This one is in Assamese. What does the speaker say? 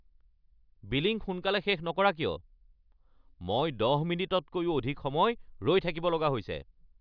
বিলিং সোনকালে শেষ নকৰা কিয়! মই ১০ মিনিটতকৈও অধিক সময় ৰৈ থাকিব লগা হৈছে।